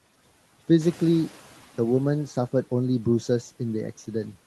physically the woman suffered only bruises in the accident